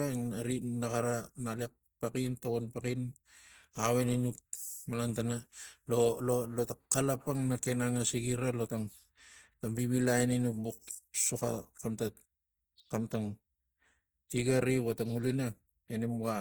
ina naxara ngalaxex paxin tavan paxin au ini nuk malan tana lo- lo- lo xalapang nak ken angasikira lo tang ta vivilai ini nuk bux suxa xam ta xam tang tigari vo tang ngulina ina muga